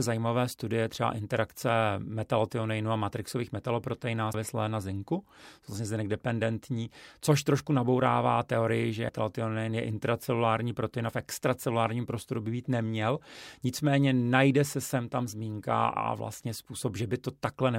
zajímavé studie, třeba interakce metalotioneinu a matrixových metaloproteinás, závislé na zinku, jsou vlastně zinek dependentní, což trošku nabourává teorii, že metalotionein je intracelulární protein a v extracelulárním prostoru by být neměl. Nicméně najde se sem tam zmínka a vlastně způsob, že by to takhle